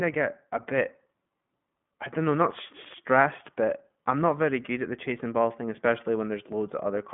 I get a bit, I don't know, not stressed, but I'm not very good at the chasing ball thing, especially when there's loads of other